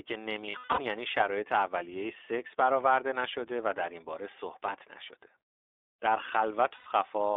که نمیخوان یعنی شرایط اولیه سکس برآورده نشده و در این باره صحبت نشده. در خلوت خفا